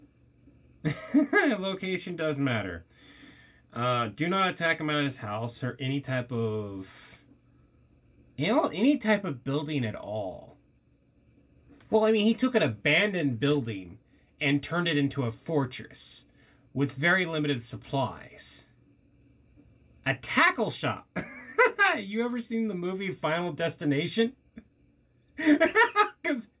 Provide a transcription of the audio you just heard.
Location does matter. Uh, do not attack him at his house or any type of you know, any type of building at all. Well, I mean, he took an abandoned building and turned it into a fortress with very limited supplies. A tackle shop. that? You ever seen the movie Final Destination? Because